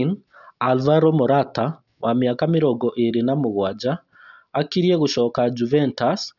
Alvaro Morata wa mĩaka mĩrongō ĩĩrĩ na mũgwanja akirie gũcoka Juventus